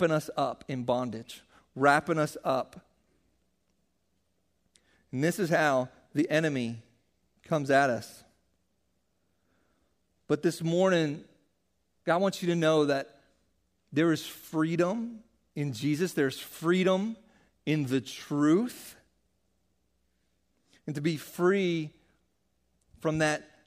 us up in bondage, wrapping us up and this is how the enemy comes at us. But this morning, God wants you to know that there is freedom in Jesus, there's freedom in the truth. And to be free from that